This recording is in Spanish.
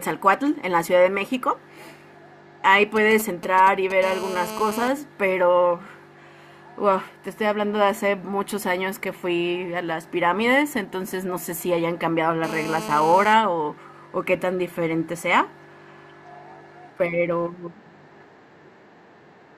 Quetzalcoatl en la Ciudad de México. Ahí puedes entrar y ver algunas cosas, pero wow, te estoy hablando de hace muchos años que fui a las pirámides, entonces no sé si hayan cambiado las reglas ahora o, o qué tan diferente sea. Pero